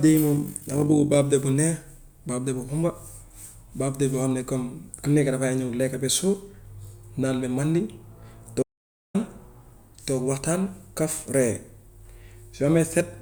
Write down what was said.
moom dama bugg birthday bu neex birthday bu xumba birthday boo xam ne comme ku nekka dafay ñëw lekk ba suur naan ba mandi toog kontaan toog waxtaan kaf ree. Su amee set